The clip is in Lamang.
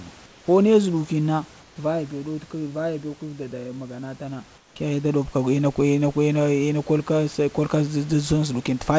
wa, ko ne zədukiŋ na, vaya bew kor vaya bew ka dada kura nata na, keghe a ɓobka ina ina ina-ina kol ka kəl ka sən zəɗukin t'fayi.